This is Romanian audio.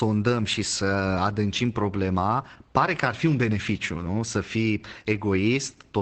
sondăm și să adâncim problema, pare că ar fi un beneficiu, nu? Să fii egoist,